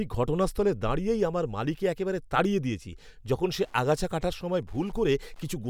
ঘটনাস্থলে দাঁড়িয়েই আমার মালীকে একেবারে তাড়িয়ে দিয়েছি যখন সে আগাছা কাটার সময় ভুল করে কিছু